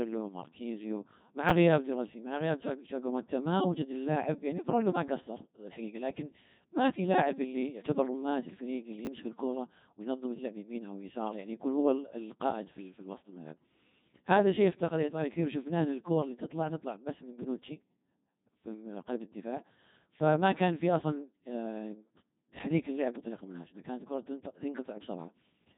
بيرلو ماركيزيو مع غياب دراسي مع غياب تشاغو ماتا ما وجد اللاعب يعني بيرلو ما قصر الحقيقه لكن ما في لاعب اللي يعتبر رمات الفريق اللي يمسك الكوره وينظم اللعب يمين او يسار يعني يكون هو القائد في, في الوسط الملعب هذا شيء افتقد ايطاليا كثير وشفناه ان الكور اللي تطلع تطلع بس من بنوتشي في قلب الدفاع فما كان في اصلا آه، تحريك اللعب بطريقه مناسبه كانت الكره تنقطع بسرعه